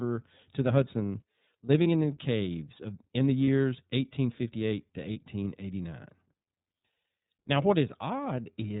River to the Hudson, living in the caves of, in the years 1858 to 1889. Now, what is odd is